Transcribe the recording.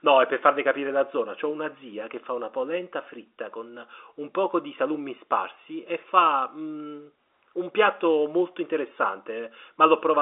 No, è per farle capire la zona. C'ho una zia che fa una polenta fritta con un poco di salumi sparsi e fa mm, un piatto molto interessante, ma l'ho